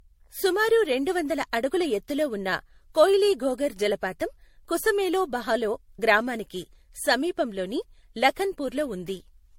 సుమారు రెండు వందల అడుగుల ఎత్తులో ఉన్న కోయిలీఘోగర్ జలపాతం, కుశమేలో బహలో గ్రామానికి సమీపంలోని లఖన్ పూర్ లో ఉంది.